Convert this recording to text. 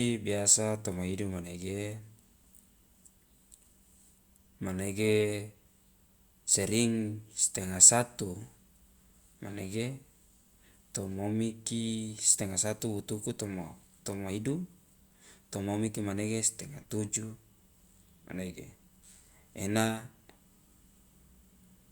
biasa to maidu manege manege sering stengah satu manege to momiki stengah satu wutu ku toma to maidu to momiki manege stengah tujuh manege, ena